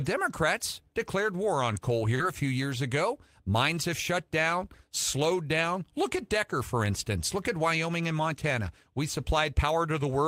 Democrats declared war on coal here a few years ago. Mines have shut down, slowed down. Look at Decker, for instance. Look at Wyoming and Montana. We supplied power to the world.